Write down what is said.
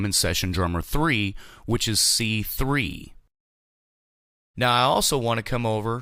in Session Drummer 3, which is C3. Now I also want to come over